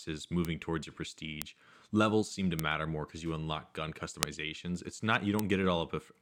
moving towards your prestige. Levels seem to matter more cuz you unlock gun customizations. It's not you don't get it all up